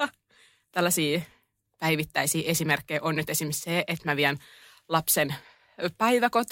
Tällaisia päivittäisiä esimerkkejä on nyt esimerkiksi se, että mä vien lapsen päiväkotiin